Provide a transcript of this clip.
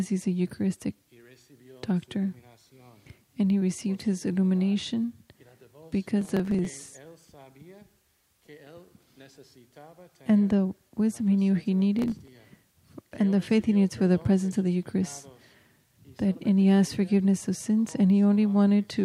he's a Eucharistic doctor. And he received his illumination because of his and the wisdom he knew he needed and the faith he needs for the presence of the Eucharist. That, and he asked forgiveness of sins, and he only wanted to